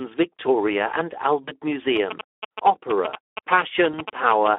Victoria and Albert Museum Opera, Passion, Power